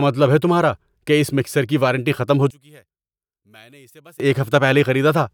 مطلب ہے تمہارا کہ اس مکسر کی وارنٹی ختم ہو چکی ہے؟ میں نے اسے بس ایک ہفتہ پہلے ہی خریدا تھا!